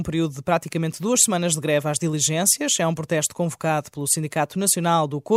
período de praticamente duas semanas de greve às diligências. É um protesto convocado pelo Sindicato Sindicato Nacional do